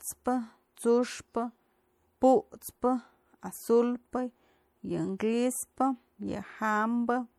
pë, tsu'uxpë, putspë, azulpë, yën grispë, yë jambë,